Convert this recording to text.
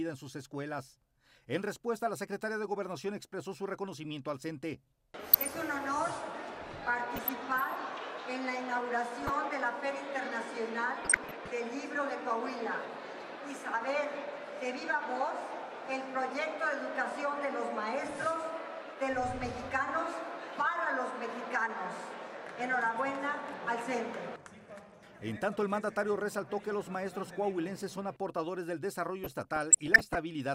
en sus escuelas. En respuesta, la secretaria de Gobernación expresó su reconocimiento al CENTE. Es un honor participar en la inauguración de la Feria Internacional del Libro de Coahuila y saber de viva voz el proyecto de educación de los maestros, de los mexicanos, para los mexicanos. Enhorabuena al centro. En tanto, el mandatario resaltó que los maestros coahuilenses son aportadores del desarrollo estatal y la estabilidad